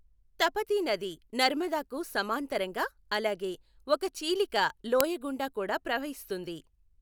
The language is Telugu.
తపతీ నది నర్మదాకు సమాంతరంగా, అలాగే ఒక చీలిక లోయ గుండా కూడా ప్రవహిస్తుంది.